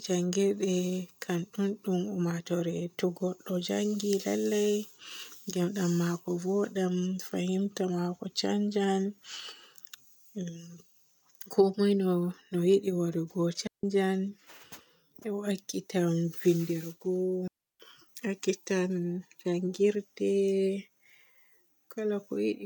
njanngirde kan ɗum ummatore yotto godɗo njanngi lallay gemdam maako voodan, fahimta maako caanjan, umm komoy no yiɗi waadugo caanjan. Be wakkitan virdirgo. Ekkitan njanngirde. Kala ko yiɗi